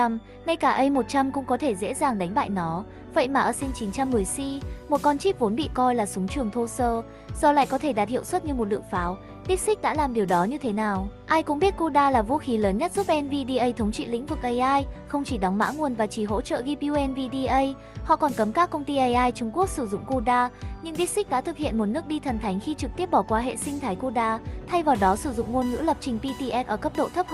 ngay cả A100 cũng có thể dễ dàng đánh bại nó. Vậy mà Asin 910C, một con chip vốn bị coi là súng trường thô sơ, giờ lại có thể đạt hiệu suất như một lượng pháo. DeepSeek đã làm điều đó như thế nào? Ai cũng biết CUDA là vũ khí lớn nhất giúp NVDA thống trị lĩnh vực AI, không chỉ đóng mã nguồn và chỉ hỗ trợ GPU NVDA, họ còn cấm các công ty AI Trung Quốc sử dụng CUDA, nhưng DeepSeek đã thực hiện một nước đi thần thánh khi trực tiếp bỏ qua hệ sinh thái CUDA, thay vào đó sử dụng ngôn ngữ lập trình PTS ở cấp độ thấp